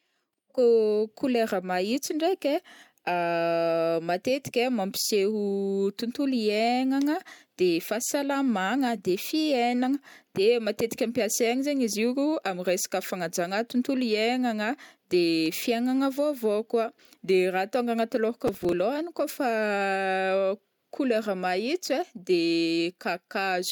Kô couleur maîntso ndraiky ai, matetiky ai mampiseho tontolo iaignagna de fahasalamagna de fiainagna, de matetika ampiasaigny zegny izy io ami resaka fagnajagna tontolo iaignagna, de fiainagna vaovao koa, de raha tônga agnaty lôhako vôlôhagny kô fa couleur maîntso ai de kankazo